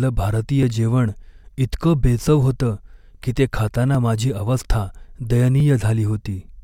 भारतीय जेवण इतकं बेचव होतं की ते खाताना माझी अवस्था दयनीय झाली होती.